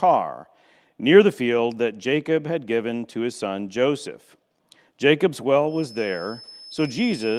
Sychar, near the field that Jacob had given to his son Joseph. Jacob's well was there, so Jesus,